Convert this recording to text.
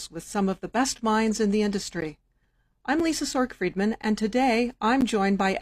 with some of the best minds in the industry. I'm Lisa Sorkfriedman, and today I'm joined by